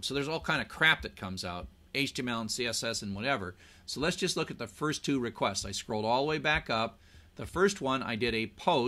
So there's all kind of crap that comes out, HTML and CSS and whatever. So let's just look at the first two requests. I scrolled all the way back up. The first one, I did a post